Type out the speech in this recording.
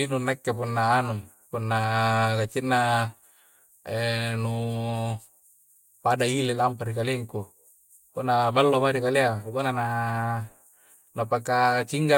nginung nakke punna nganu punna kenna nu pada ile lampa ri kalengku punna ballo mae ri kalea pokokna na napaka cinggaraki